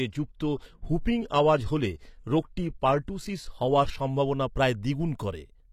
যুক্ত ‘হুপিং’ আওয়াজ হ’লে রোগটি পারটুসিস হওয়ার সম্ভাবনা প্রায় দ্বিগুণ করে।